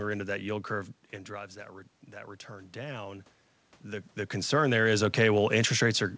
end of that yield curve and drives that, re- that return down, the, the concern there is, okay, well, interest rates are,